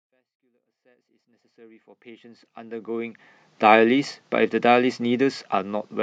vascular access is necessary for patients undergoing dialysis but if the dialysis needles are not